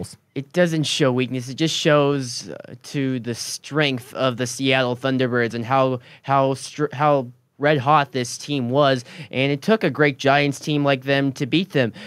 It doesn't show weakness. It just shows uh, to the strength of the Seattle Thunderbirds and how how str- how red hot this team was, and it took a great Giants team like them to beat them.